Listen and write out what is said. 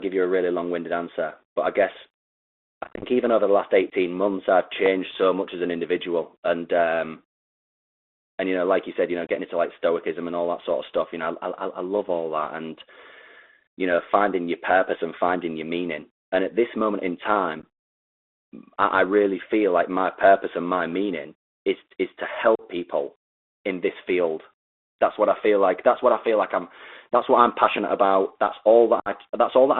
give you a really long-winded answer, but I guess I think even over the last 18 months, I've changed so much as an individual. And, um, and, you know, like you said, you know, getting into like stoicism and all that sort of stuff, you know, I, I, I love all that. And, you know, finding your purpose and finding your meaning. And at this moment in time, I, I really feel like my purpose and my meaning is, is to help people in this field that's what I feel like. That's what I feel like I'm. That's what I'm passionate about. That's all that I. That's all that I